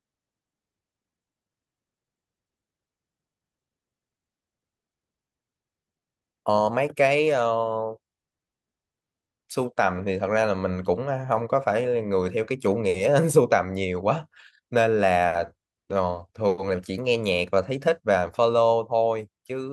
ờ, mấy cái ờ, sưu tầm thì thật ra là mình cũng không có phải là người theo cái chủ nghĩa sưu tầm nhiều quá nên là ờ, thường là chỉ nghe nhạc và thấy thích và follow thôi chứ